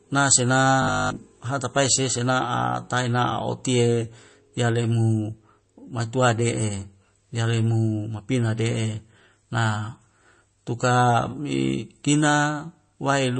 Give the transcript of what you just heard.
nasela hatapai sesena ataina a'otie yalemu matuade'e yalemu mapina de'e na tuka mi tina wae